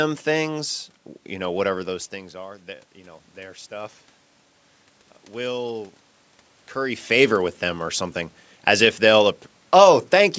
them things, you know whatever those things are that you know their stuff uh, will curry favor with them or something, as if they'll oh thank